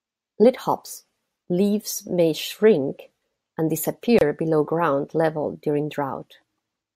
"Lithops" leaves may shrink and disappear below ground level during drought.